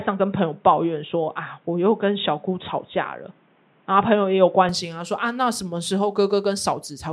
上跟朋友抱怨说：“啊，我又跟小姑吵架了。”然后朋友也有关心啊，说：“啊，那什么时候哥哥跟嫂子才